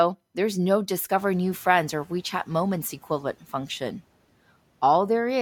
there's no Discover New Friends or WeChat Moments equivalent function. All there